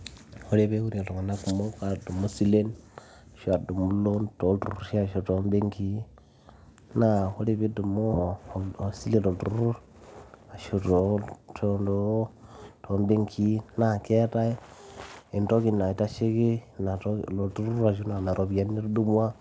ore peure iltung'anak kumok atudumu isilen ashu atudumu loan tolturruri ashu tombenkii naa ore piidumu oh, osile tolturrur ashu tombenki naa keetae entoki naitasheki ilo turrur ashu nana ropiyiani nitudumua